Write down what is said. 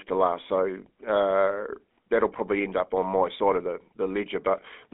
to last, so uh, that'll probably end up on my side of the, the ledger. But